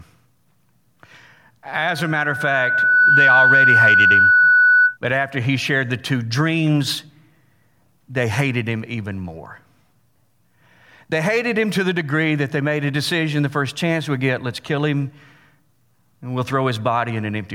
As a matter of fact, they already hated him. But after he shared the two dreams, they hated him even more. They hated him to the degree that they made a decision the first chance we get, let's kill him and we'll throw his body in an empty